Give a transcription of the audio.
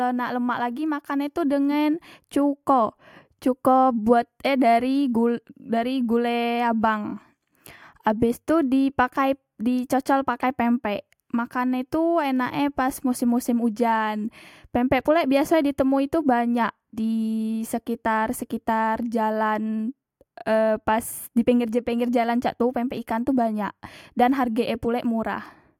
nak lemak lagi makan e itu dengen cuko cuko buat e dari gul dari gule abang abes tu dipakai di cocol pakai pempek makan e tu enak e pas mosem mosem ujan pempek pulek biaso e di temui tu banyak di sekitar sekitar jalan e pas dipengger pengger jalan cak tu pempek ikan tu banyak dan hargek e pulek murah